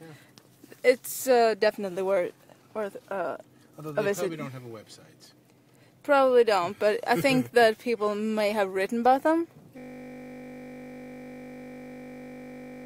yeah. It's uh, definitely worth worth uh, Although they a visit. probably don't have a website. Probably don't, but I think that people may have written about them. Yeah,